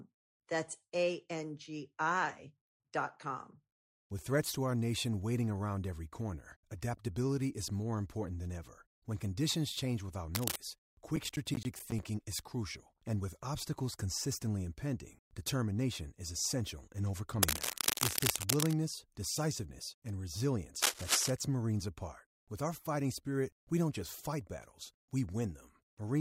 That's A-N-G-I dot com. With threats to our nation waiting around every corner, adaptability is more important than ever. When conditions change without notice, quick strategic thinking is crucial. And with obstacles consistently impending, determination is essential in overcoming them. It's this willingness, decisiveness, and resilience that sets Marines apart. With our fighting spirit, we don't just fight battles, we win them. Marines